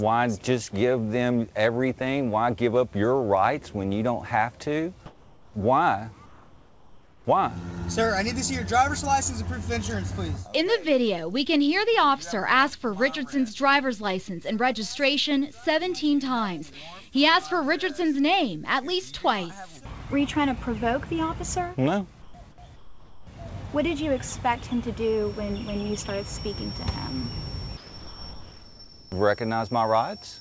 Why just give them everything? Why give up your rights when you don't have to? Why why? Sir, I need to see your driver's license and proof of insurance, please. In the video, we can hear the officer ask for Richardson's driver's license and registration 17 times. He asked for Richardson's name at least twice. Were you trying to provoke the officer? No. What did you expect him to do when, when you started speaking to him? Recognize my rights?